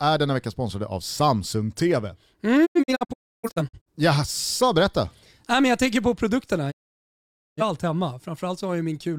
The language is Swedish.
är denna vecka sponsrade av Samsung TV. Mm, mina polare Gusten. Jaså, berätta. Nej, äh, men jag tänker på produkterna. överallt hemma. Framförallt så har jag min